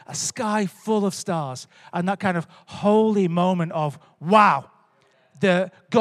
A sky full of stars and that kind of holy moment of wow, the